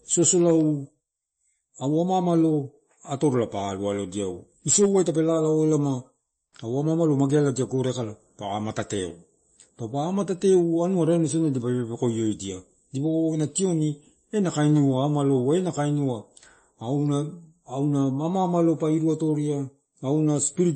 sosolau au ama amlo atorola pa aru alodia eu. Isiouai tape lalaoeiama au ama ama lo mageala diala gorea kalpa amatatedia eu, taupa amataeu arua rarema sodina dipa pepekoio adia dipana oo nationi ena kaini ua amaloua, anna ama ama ama lo pa irua toria auna spiriti